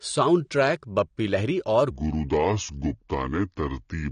sound track Bappi Lahiri اور گورو داس گپتا نے ترتیب